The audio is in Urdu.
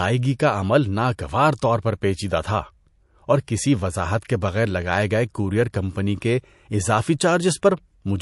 ادائیگی کا عمل ناگوار طور پر پیچیدہ تھا، اور کسی وضاحت کے بغیر لگائے گئے کورئیر کمپنی کے اضافی چارجز پر مجھے